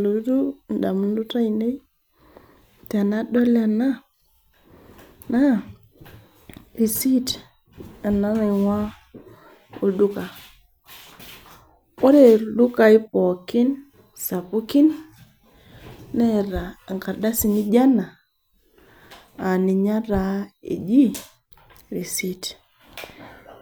nalotu indamunot ainei tenadol ena, naa, risit ena naing'ua olduka. Ore ildukai pookin sapukin, neeta enkardasi nijo ena, aninye taa eji, risit.